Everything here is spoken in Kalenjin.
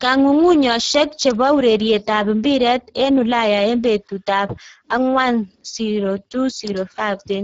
Kongungunyoshekchepo ureret ap piret en ulaya en petut ap akwan 02.05.2018